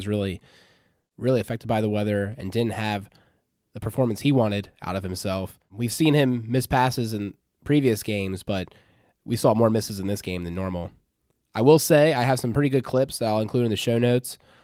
really, really affected by the weather and didn't have the performance he wanted out of himself. We've seen him miss passes in previous games, but we saw more misses in this game than normal. I will say I have some pretty good clips that I'll include in the show notes